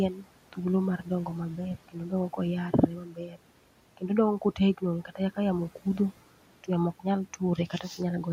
yien thuolo mar dongo maber, kendo dongo koyarre maber. Kendo odongo kotegno ma kata kaka yamo kudho to yamo ok nyal ture kata ok nyal